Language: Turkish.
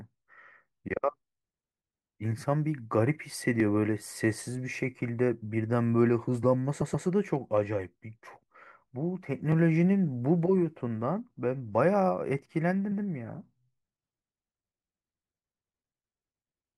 Ya insan bir garip hissediyor böyle sessiz bir şekilde birden böyle hızlanması da çok acayip. Bir, çok... Bu teknolojinin bu boyutundan ben bayağı etkilendim ya.